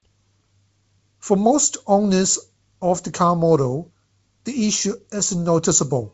For most owners of the car model, the issue isn't noticeable.